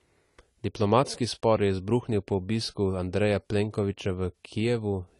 Diplomatski spor je izbruhnil po obisku Andreja Plenkovića v Kijevu,